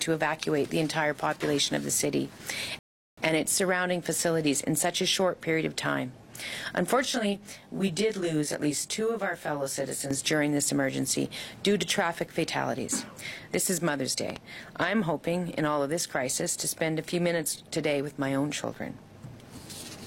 to evacuate the entire population of the city and its surrounding facilities in such a short period of time. Unfortunately, we did lose at least two of our fellow citizens during this emergency due to traffic fatalities. This is Mother's Day. I'm hoping, in all of this crisis, to spend a few minutes today with my own children.